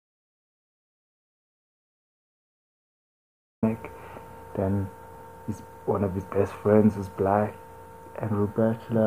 Hispanic. Then his, one of his best friends was black, and Roberta,